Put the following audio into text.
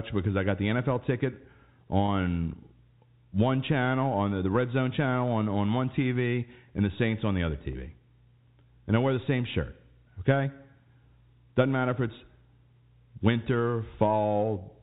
because I got the NFL ticket on one channel, on the, the Red Zone channel, on, on one TV, and the Saints on the other TV. And I wear the same shirt, okay? Doesn't matter if it's winter, fall,